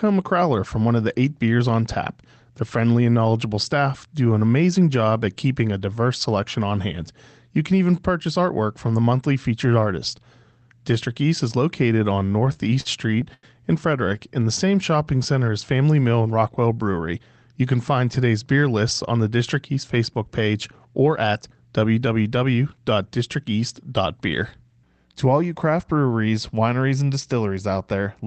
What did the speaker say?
home a crowler from one of the eight beers on tap. Their friendly and knowledgeable staff do an amazing job at keeping a diverse selection on hand. You can even purchase artwork from the monthly featured artist. District East is located on Northeast Street in Frederick in the same shopping center as Family Meal and Rockwell Brewery. You can find today's beer lists on the District East Facebook page or at www.districteast.beer. To all you craft breweries, wineries, and distilleries out there,